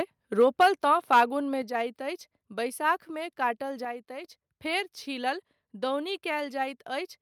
रोपल तँ फागुनमे जाइत अछि, बैसाखमे काटल जाइत अछि फेर छीलल , दौनी कयल जाइत अछि